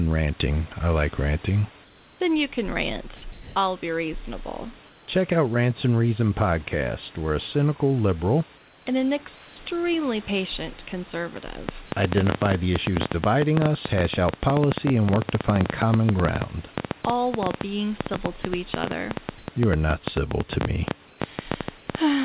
ranting. I like ranting. Then you can rant. I'll be reasonable. Check out Rants and Reason podcast. We're a cynical liberal and an extremely patient conservative. Identify the issues dividing us, hash out policy, and work to find common ground. All while being civil to each other. You are not civil to me.